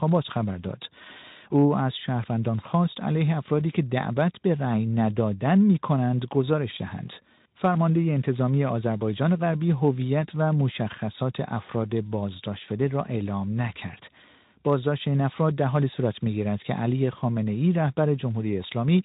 خبر داد. او از شهروندان خواست علیه افرادی که دعوت به رأی ندادن می کنند گزارش دهند. فرمانده انتظامی آذربایجان غربی هویت و مشخصات افراد بازداشت شده را اعلام نکرد. بازداشت این افراد در حالی صورت میگیرد که علی خامنه ای رهبر جمهوری اسلامی